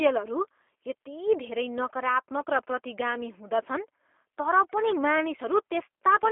सिरियलहरू यति धेरै नकारात्मक र प्रतिगामी हुँदछन् तर पनि मानिसहरू त्यस्ता